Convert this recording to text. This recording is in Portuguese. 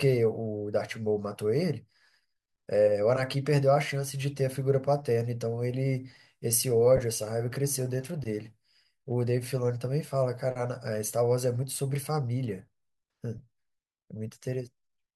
que o Darth Maul matou ele, eh, o Anakin perdeu a chance de ter a figura paterna. Então ele, esse ódio, essa raiva cresceu dentro dele. O Dave Filoni também fala, cara, a Star Wars é muito sobre família. É muito